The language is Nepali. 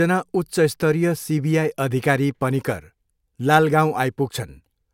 उच्चस्तरीय सिबिआई अधिकारी पनिकर लालगाउँ आइपुग्छन्